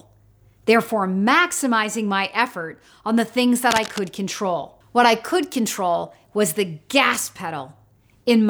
therefore maximizing my effort on the things that I could control. What I could control was the gas pedal in